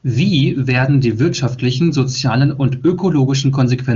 Wie werden die wirtschaftlichen, sozialen und ökologischen Konsequenzen